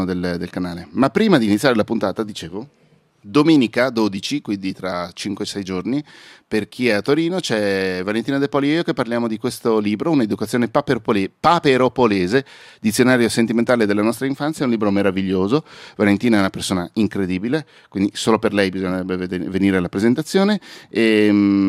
del, del canale. Ma prima di iniziare la puntata, dicevo, Domenica 12, quindi tra 5 6 giorni, per chi è a Torino c'è Valentina De Poli e io che parliamo di questo libro, Un'educazione paperopole- paperopolese, dizionario sentimentale della nostra infanzia, un libro meraviglioso, Valentina è una persona incredibile, quindi solo per lei bisognerebbe venire alla presentazione e,